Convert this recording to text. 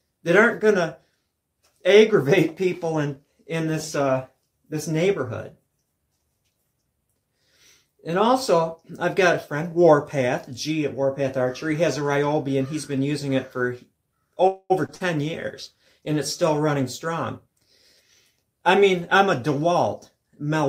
That aren't gonna aggravate people in in this uh, this neighborhood. And also, I've got a friend, Warpath, G at Warpath Archery. He has a Ryobi and he's been using it for over 10 years and it's still running strong. I mean, I'm a DeWalt,